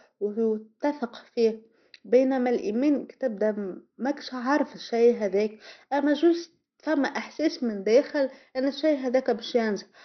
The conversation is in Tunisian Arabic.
وتثق فيه، بينما الإيمان كي تبدا ماكش عارف الشي هذاك أما يجوز ثما إحساس من الداخل أن الشي هذاكا،